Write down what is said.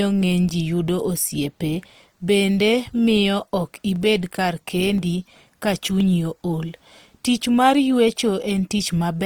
ng'eny ji yudo osiepe. Bende miyo ok ibed kar kendi ka chunyi ool. Tich mar yuecho en tich maber